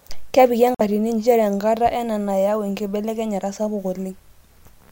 Kepiki enkatini njere enkata ena nayaua enkibelekenyata sapuk oleng'